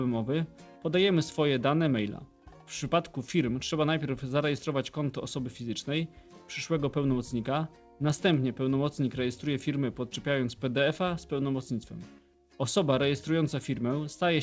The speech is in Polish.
bezproblemowy, podajemy swoje dane maila. W przypadku firm trzeba najpierw zarejestrować konto osoby fizycznej, przyszłego pełnomocnika, następnie pełnomocnik rejestruje firmę podczepiając PDF-a z pełnomocnictwem. Osoba rejestrująca firmę staje